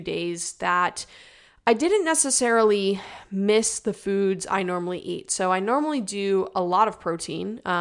days that I didn't necessarily miss the foods I normally eat. So I normally do a lot of protein.